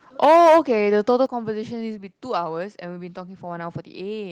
oh okay the total conversation is been two hours and we've been talking for an hour forty eight